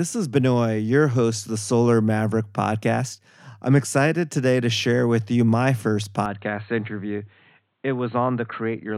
this is Benoy, your host of the Solar Maverick podcast. I'm excited today to share with you my first podcast interview. It was on the Create Your